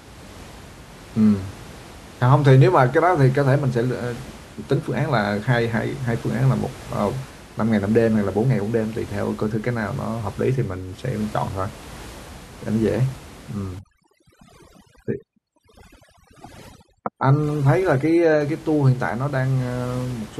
ừ. À, không thì nếu mà cái đó thì có thể mình sẽ lựa- ờ, tính phương án là hai hai hai phương án là một uh, 5 ngày 5 đêm hay là 4 ngày 4 đêm tùy theo coi thử cái nào nó hợp lý thì mình sẽ chọn thôi để nó dễ ừ. anh thấy là cái ờ, cái tour hiện tại nó đang ờ, một